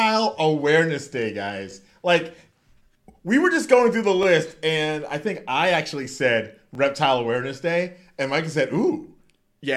Awareness Day, guys. Like we were just going through the list and I think I actually said Reptile Awareness Day and Mike said, "Ooh,